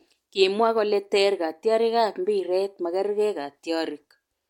Kimwa kole ter katyarik ab mbiret, magargei katyarik